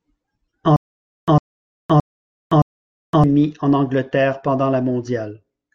En ennemi en Angleterre pendant la mondiale.